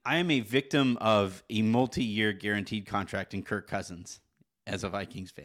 I am a victim of a multi-year guaranteed contract in Kirk Cousins as a Vikings